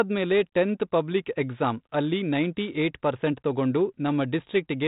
ಅದಾದ್ಮೇಲೆ tenth public exam ಅಲ್ಲಿ ninety eight percent ತಗೊಂಡು ನಮ್ಮ ಡಿಸ್ಟ್ರಿಕ್ಕಿಗೆ